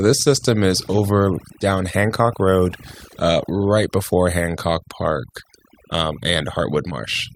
this system is over down Hancock Road, uh, right before Hancock Park um, and Hartwood Marsh.